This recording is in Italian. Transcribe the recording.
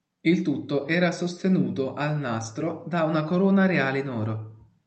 Il tutto era sostenuto al nastro da una corona reale in oro.